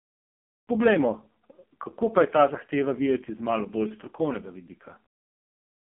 Poglejmo, kako pa je ta zahteva videti z malo bolj strokovnega vidika?